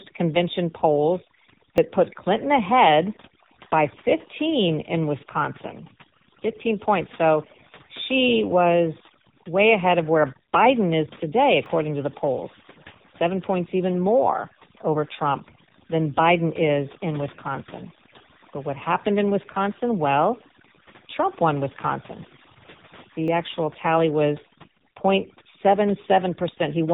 convention polls that put Clinton ahead by 15 in Wisconsin, 15 points. So she was way ahead of where Biden is today, according to the polls, seven points even more over Trump than Biden is in Wisconsin. But what happened in Wisconsin? Well, Trump won Wisconsin. The actual tally was 0.77%. He won